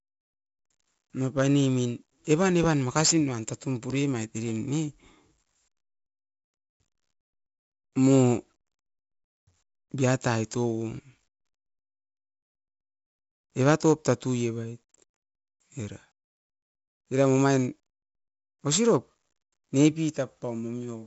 tatun purane mait no biatai tovom. Eram omain osi rop nepitap paum